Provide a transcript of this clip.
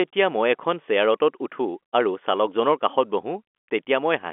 যেতিয়া মই এখন শ্বেয়াৰ অ'টোত উঠো আৰু চালকজনৰ কাষত বহো তেতিয়া মই